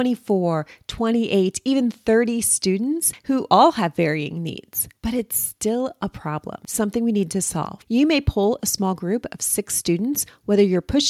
24, 28, even 30 students who all have varying needs, but it's still a problem, something we need to solve. You may pull a small group of six students, whether you're pushing